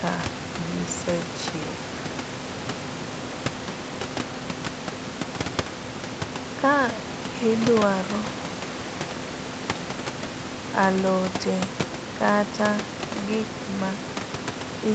gisechiek. Ka idwaro alote kata gik ma